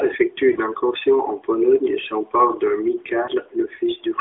effectuent une incursion en Pologne et s’emparent de Mikall, le fils